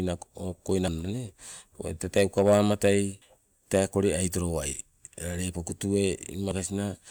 koina koina konna nee, tee ukawama tei- tee kole aitolowai lepo kutuwe imakasna.